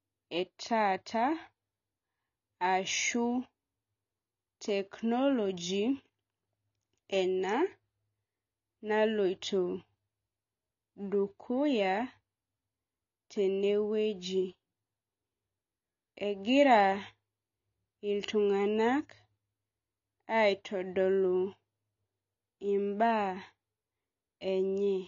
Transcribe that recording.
etaata ashu technology ena naloito dukuya tenewueji egira ltunganak aitodolu mbaa enye